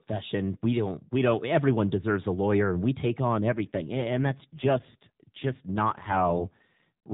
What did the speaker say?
profession we don't we don't everyone deserves a lawyer and we take on everything and that's just just not how